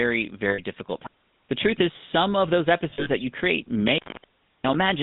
very, very difficult The truth is, some of those episodes that you create may imagine